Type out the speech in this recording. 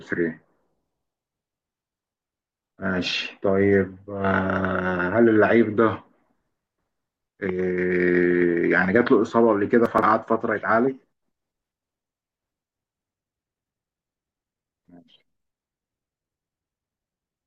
3 ماشي طيب آه، هل اللعيب ده إيه يعني جات له إصابة قبل كده فقعد فترة يتعالج